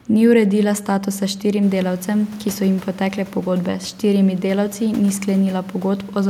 Ni uredila statusa štirim delavcem, ki so jim potekle pogodbe, s štirimi delavci ni sklenila pogodb o